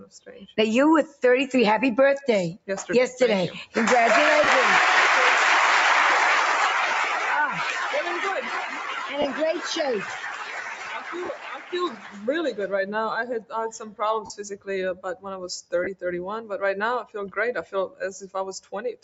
of strange. Now, you were 33. Happy birthday. Yesterday. Yesterday. Congratulations. ah. Feeling good. And in great shape feel really good right now. I had I had some problems physically, uh, but when I was 30, 31, but right now I feel great. I feel as if I was 23,